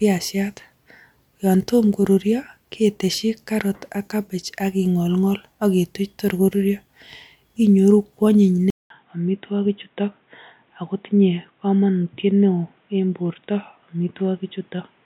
biasiat. Yon tom koruryo keteshi cabbage ak carrot ak king'olng'ol ak ketuch tor koruryo. Inyoru koanyiny nyaa amitwogichuton agotinye komonutiet neo en borto amitwogichuto